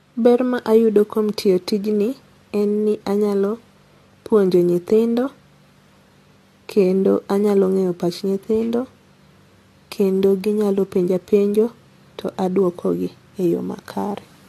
Ber ma ayudo kuom tiyo tijni en ni anyalo puonjo nyitindo, kendo anyalo ng'eyo pach nyithindo kendo ginyalo penja penjo to aduoko gi e yoo makare.